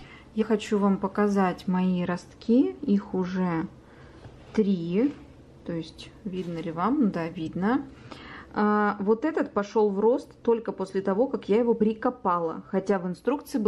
Я хочу вам показать мои ростки. Их уже три. То есть видно ли вам? Да, видно. А, вот этот пошел в рост только после того, как я его прикопала. Хотя в инструкции было